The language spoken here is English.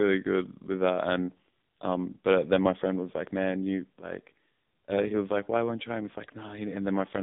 really good with that. And, um, but uh, then my friend was like, man, you like, uh, he was like, why won't you I He's like, nah. And then my friend